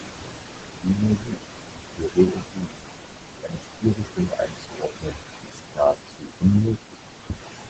Die Musik von Pere Ubu in eine Stilrichtung einzuordnen, ist nahezu unmöglich.